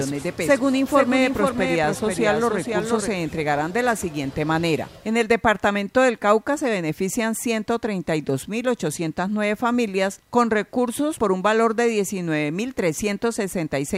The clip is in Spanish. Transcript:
millones de pesos. Según informe de Prosperidad Social, los recursos se entregarán de la siguiente manera. En el departamento del Cauca se benefician 132.809 familias con recursos por un valor de 19.300 166